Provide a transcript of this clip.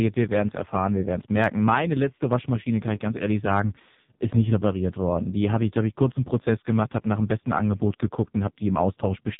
wir werden es erfahren, wir werden es merken. Meine letzte Waschmaschine, kann ich ganz ehrlich sagen, ist nicht repariert worden. Die habe ich, glaube ich, kurz einen Prozess gemacht, habe nach dem besten Angebot geguckt und habe die im Austausch